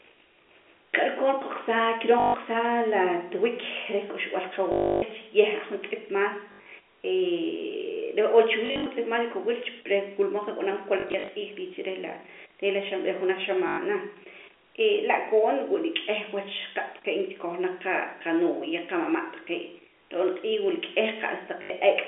Qa'sa rukoor nqoqsaa kiroo nqoqsaa laa la tiwik reh k'uxb'al qawa' reh chiyeh'aa juntz'ip maas o chiwii' juntz'ip maas rikowil reh wula mood nqab'anama qa cualquier q'iij tii cha la reh la junaj xamaana la'koon wila k'ieh wach qa' taqee' nkikoj naq naq qanooya qamama' taqee' ro'na q'iij wila k'ieh qa'sa taqee ek